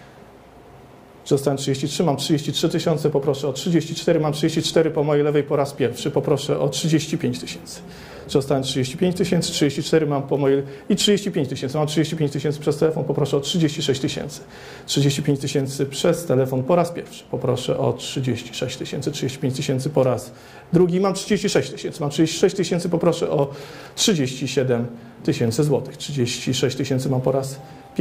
Zostałem 33, mam 33 tysiące, poproszę o 34, mam 34 po mojej lewej po raz pierwszy, poproszę o 35 tysięcy dostałem 35 tysięcy, 34 mam po mojej i 35 tysięcy. Mam 35 tysięcy przez telefon, poproszę o 36 tysięcy. 35 tysięcy przez telefon po raz pierwszy, poproszę o 36 tysięcy, 35 tysięcy po raz drugi, mam 36 tysięcy. Mam 36 tysięcy, poproszę o 37 tysięcy złotych. 36 tysięcy mam po raz